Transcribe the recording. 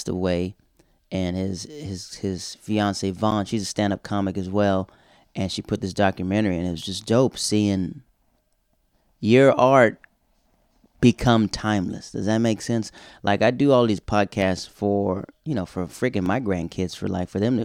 away, and his his his fiance Vaughn, she's a stand up comic as well, and she put this documentary, and it was just dope seeing your art become timeless. Does that make sense? Like I do all these podcasts for, you know, for freaking my grandkids for like for them